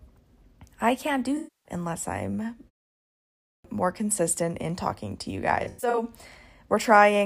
I can't do unless I'm more consistent in talking to you guys. So we're trying,